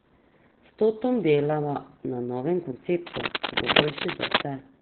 S Totom delava na novem konceptu, ki bo boljši za vse.